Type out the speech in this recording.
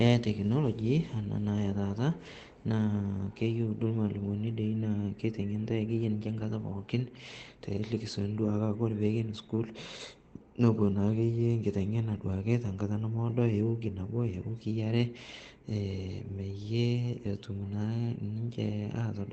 ee teknologi enaa naa etaata naa keyeu duo lmaalimoni dei naa keitengenitai akeye ninshe nkata pookin telikisoni dauke aakore peiken sukuul nopuo naakeye nkitengenaa duake tankata nemeodoo ewiki nabo ewikii aree peyie etum naa ninshe atodol